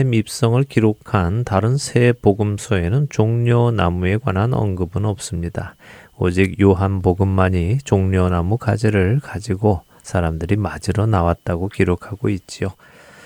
입성을 기록한 다른 세 복음서에는 종려나무에 관한 언급은 없습니다. 오직 요한복음만이 종려나무 가지를 가지고 사람들이 맞으러 나왔다고 기록하고 있지요.